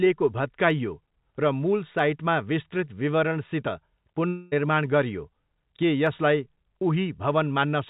पहिलेको भत्काइयो र मूल साइटमा विस्तृत विवरणसित पुनर्निर्माण गरियो, के यसलाई 'उही' भवन मान्न